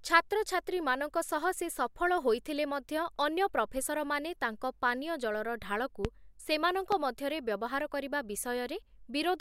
ଛାତ୍ରଛାତ୍ରୀମାନଙ୍କ ସହ ସେ ସଫଳ ହୋଇଥିଲେ ମଧ୍ୟ, ଅନ୍ୟ ପ୍ରଫେସରମାନେ ତାଙ୍କ ପାନୀୟ ଜଳର ଢାଳକୁ ସେମାନଙ୍କ ମଧ୍ୟରେ ବ୍ୟବହାର କରିବା ବିଷୟରେ ବିରୋଧ